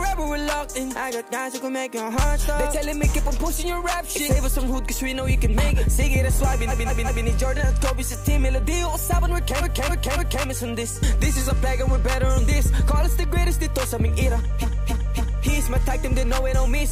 forever, we're locked in I got guys who can make your heart stop They telling me keep on pushing your rap shit Save us from hood cause we know you can make it Sige, that's why Bini Jordan at Kobe sa team Melody usapan, we're chemists on this This is a plague and we're better on this Call us the greatest dito sa aming tira He's my type, they know it don't miss